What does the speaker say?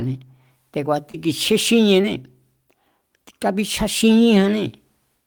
te̱ku̱a̱ tikichjé xíniennée̱, kábíchjá xíníéjanée̱,